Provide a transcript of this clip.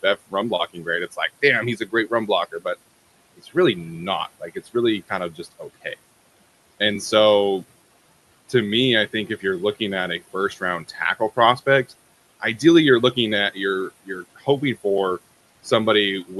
run blocking grade, it's like, damn, he's a great run blocker, but it's really not. Like it's really kind of just okay. And so to me, I think if you're looking at a first round tackle prospect, ideally you're looking at you're you're hoping for somebody